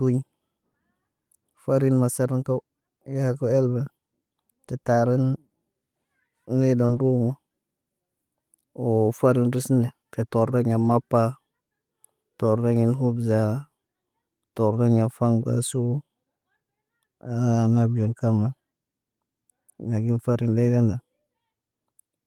tuɲ. Farin masari kaw. Yaako el ben. Tə tariɲ nee dan ŋguumu. Woo farin ris ne. Katorda ɲa mapa, tordeɲa na khubza, tordeɲa faŋgasuu, aaa nab gen kaamal. Lakin farin ɗee ge ma